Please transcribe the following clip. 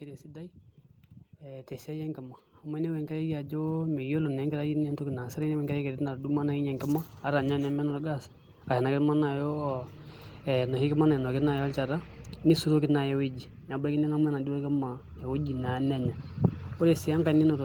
nkera esidai tesiai enkima amu ainepu ajo meyiolo naa enkerai entoki naasita ore naai enkeerai natudumua enkima ata eneme enorgaas arashu enoshi kima nainonki olchata nsiuroki naai ewueji nebaiki neng'amu enaduo kima ewueji naa nenya ore sii enkae nenotoki